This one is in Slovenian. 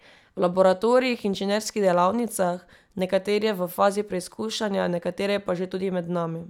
V laboratorijih, inženirskih delavnicah, nekatere v fazi preizkušanja, nekatere pa že tudi med nami.